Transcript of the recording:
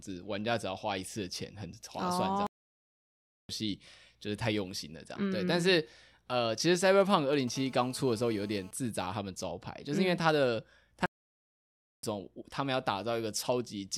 子玩家只要花一次的钱很划算，这样戏。就是太用心了，这样对，但是呃，其实 Cyberpunk 二零七一刚出的时候有点自砸他们招牌，就是因为它的，它种，他们要打造一个超级